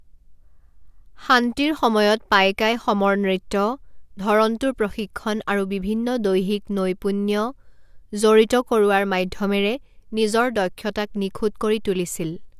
শান্তিৰ সময়ত পাইকাই সমৰ নৃত্য, ধৰণটোৰ প্ৰশিক্ষণ আৰু বিভিন্ন দৈহিক নৈপুণ্য জড়িত কৰোৱাৰ মাধ্য়মেৰে নিজৰ দক্ষতাক নিখুঁত কৰি তুলিছিল।